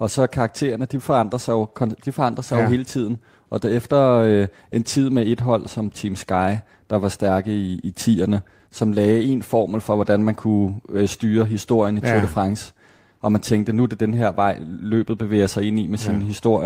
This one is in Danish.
Og så karaktererne, de forandrer sig jo, de forandrer sig ja. jo hele tiden. Og det efter øh, en tid med et hold som Team Sky, der var stærke i, i tierne, som lagde en formel for, hvordan man kunne øh, styre historien i Tour ja. de France, og man tænkte, nu er det den her vej, løbet bevæger sig ind i med sine ja. historier.